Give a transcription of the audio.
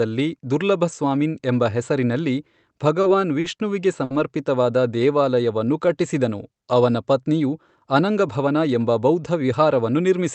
ದುರ್ಲಭಸ್ವಾಮಿನ್ ಎಂಬ ಹೆಸರಿನಲ್ಲಿ ಭಗವಾನ್ ವಿಷ್ಣುವಿಗೆ ಸಮರ್ಪಿತವಾದ ದೇವಾಲಯವನ್ನು ಕಟ್ಟಿಸಿದನು, ಅವನ ಪತ್ನಿಯು ಅನಂಗಭವನ ಎಂಬ ಬೌದ್ಧ ವಿಹಾರವನ್ನು